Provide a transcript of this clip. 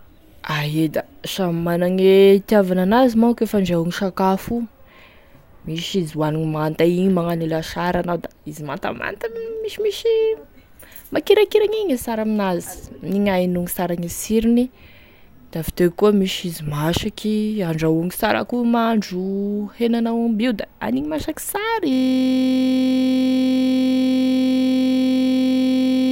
A ie da samy managne hitavany an'azy monko e fandrahoa sakafo io, misy izy hoaniny manta igny magnano e lasary anao da izy mantamanta misimisy makirakiragny igny e sara amin'azy, igny ahenoagny sara gne sirony, avy teo misy izy masaky handrahoagny sara akoa mahandro henan'aomby da aniny masaky sara amin'azy